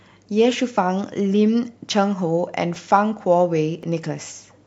Ye Shufang Lim Cheng Hoe and Fang Kuo Wei Nicholas